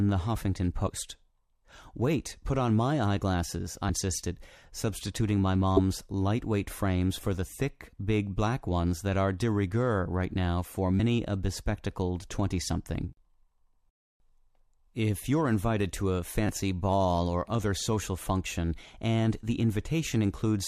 the Huffington Post. Wait, put on my eyeglasses, I insisted, substituting my mom's lightweight frames for the thick, big black ones that are de rigueur right now for many a bespectacled 20 something. If you're invited to a fancy ball or other social function, and the invitation includes